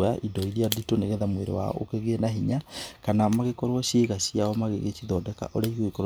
kuoya indo iria nditũ nĩgetha mwĩrĩ wao ũkĩgĩe na hinya. Kana magĩkorwo ciĩga ciao magĩgĩcithondeka ũrĩa igũgĩkorwo